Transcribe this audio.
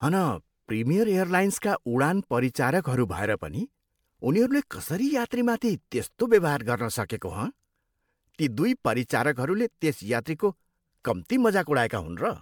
हन प्रिमियर एयरलाइन्सका उडान परिचारकहरू भएर पनि उनीहरूले कसरी यात्रीमाथि त्यस्तो व्यवहार गर्न सकेको, हँ? ती दुई परिचारकहरूले त्यस यात्रीको कम्ती मजाक उडाएका हुन् र!